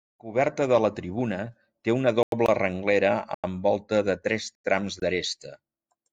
La coberta de la tribuna té una doble renglera amb volta de tres trams d'aresta.